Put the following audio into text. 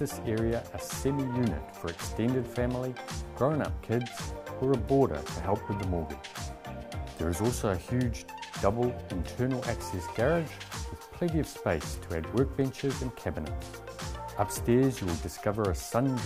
this area a semi-unit for extended family, grown-up kids or a boarder to help with the mortgage. There is also a huge double internal access garage with plenty of space to add workbenches and cabinets. Upstairs you will discover a